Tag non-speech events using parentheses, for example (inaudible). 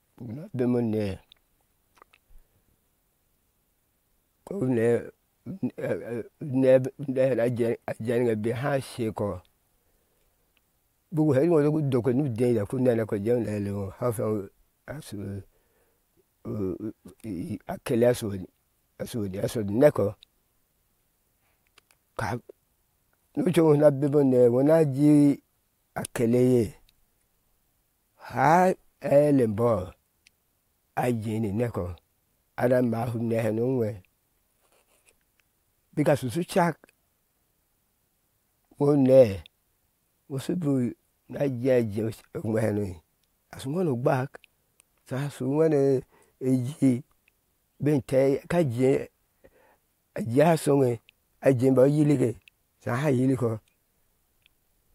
na bemo nɛɛ u nɛɛ no a jeŋɛ bik ha she koɔ buku hea tu ŋo shu dok nu dei daku nɛnɛ uko jɛŋo ɛaile oŋ u ha (hesitation) akelea a sho ni ne kɔɔ kai nu ucu eŋo na bemo unea ŋo nate akale ye har a eaile bɔɔ a jeya nine kɔɔ aka maa he inɛɛ nu a gwe? Bika shu shu cak u naa ye shika na je ajwi onɛɛ huka ha jee ajee nee hano ashu uŋwena ugbala shaha a shu ugwene ijii? Be tɛɛ ka jea jea sho shoŋe a jea bɔɔ ayiilike shaha ha yilukɔɔ